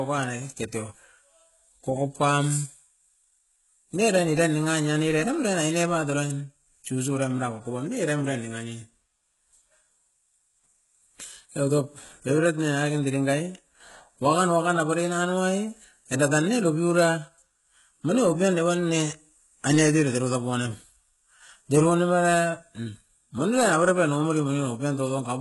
okuan ne oketeo, koko pam. Nia rain eran niang ainide eram denai deopat eran, siusiu rem erau nokon ne eram de dengan ni. Eva top eva roit nia kin diring kai wakan wakan avere nanoa i, era tan ne nopiura mani opia ne wan ne anine atirot eva top wainim. Diroan evara manua avere pan omori mani okain totong